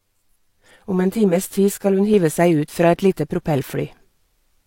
Om en times tid skal hun hive seg ut fra et lite propellfly.